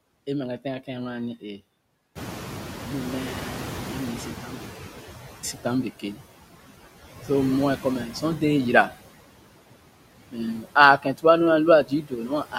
é m ɛ ghe-tèn kèn ama ani-ee m lu nee é m bɛɛ si tam béké si tam béké so m mue kɔ mɛ sor dɛɛ yira mɛ ããken tua nu a zii doo nɔr a